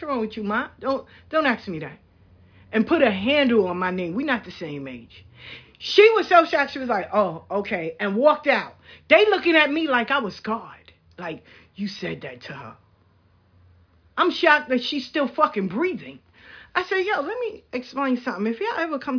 wrong with you, Mom? Don't don't ask me that. And put a handle on my name. We're not the same age. She was so shocked, she was like, oh, okay, and walked out. They looking at me like I was God. Like, you said that to her. I'm shocked that she's still fucking breathing. I said, yo, let me explain something. If y'all ever come